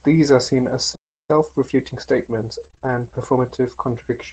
these are seen as self-refuting statements and performative contradictions.